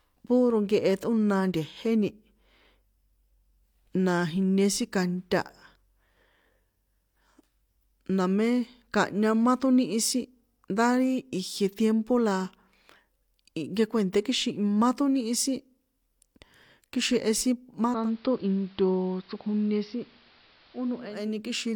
puro nkehe ṭꞌóna nte̱jéni, na jinie sin kanta, namé kanhña má ṭóníhi sin, ndá ri ijie tiempo la i nkekue̱nṭé kixin imá ṭónihi sin, kixin he sin má tanto into chrokjonie sin, ó noheni kixin